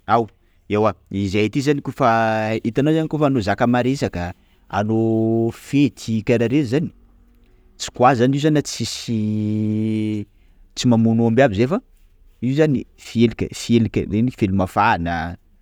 Ao, ewa izay ty zany koafa, hitanao zany koafa anao zaka maresaka, anao fety karaha reny zany, tsy kwa zany io na tsisyy tsy mamono aomby zay fa, io zany felika felika reny felimafana